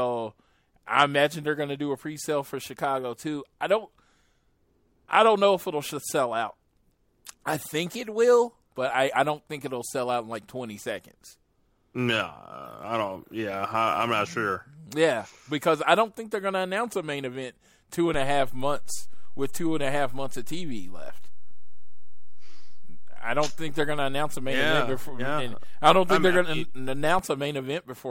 so, I imagine they're going to do a pre-sale for Chicago too. I don't, I don't know if it'll sell out. I think it will, but I, I don't think it'll sell out in like 20 seconds. No, I don't. Yeah, I, am not sure. Yeah, because I don't think they're going to announce a main event two and a half months with two and a half months of TV left. I don't think they're going to announce a main yeah, event before. Yeah. I don't think I'm, they're going to announce a main event before